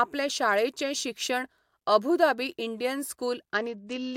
आपलें शाळेचें शिक्षण अबू धाबी इंडियन स्कूल आनी दिल्ली